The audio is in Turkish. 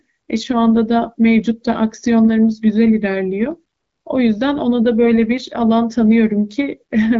e, şu anda da mevcut da aksiyonlarımız güzel ilerliyor. O yüzden ona da böyle bir alan tanıyorum ki